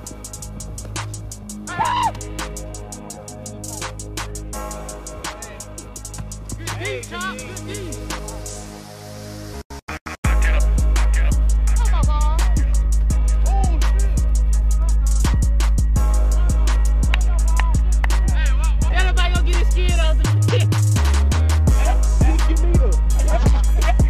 Hey, top, good knee.